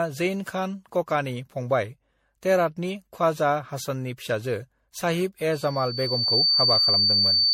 जैन खान ककानि फंबाय हेरातनि ख्वाजा हासननि फिसाजो साहिब-ए-जमाल बेगमखौ हाबा खालामदोंमोन।"